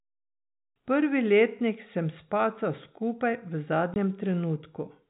Prvi letnik sem spacal skupaj v zadnjem trenutku.